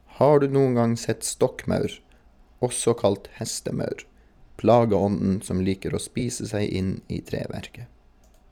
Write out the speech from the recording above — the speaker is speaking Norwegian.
Har du noen gang sett stokkmaur, også kalt hestemaur, plageånden som liker å spise seg inn i treverket?